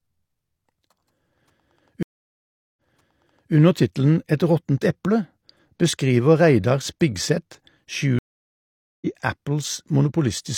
Under tittelen "Et råttent eple" beskriver Reidar Spigseth 7. Apples monopolistiske